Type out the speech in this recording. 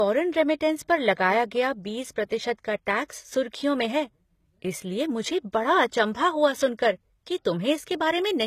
foreign remittance पर लगाया गया बीस प्रतिशत का टैक्स सुर्खियों में है, इसलिए मुझे बड़ा अचम्भा हुआ सुनकर कि तुम्हें इसके बारे में